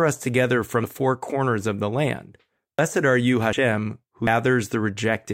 us together from the four corners of the land. Blessed are you, Hashem, who gathers the rejected